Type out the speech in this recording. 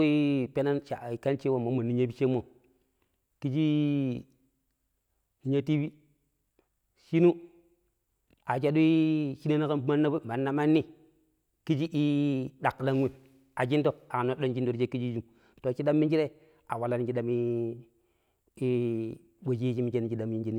ii penan akan cewa mommo ninya piccemmom, ƙiji ninya tivi shinu a shaɗui shinaani ƙan gɓulle manna manni ƙiji a ɗaƙiilan wem ashinɗom a noɗɗan shinɗo ta shaƙƙi shiijim shiɗam minje a walam i-i we shi yiiji nong shiɗam wemmije, shi yiiji nong